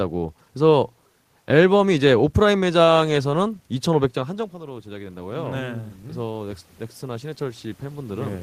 그래서 앨범이 이제 오프라인 매장에서는 2,500장 한정판으로 제작이 된다고요. 네. 그래서 넥스, 나 신해철 씨 팬분들은 네.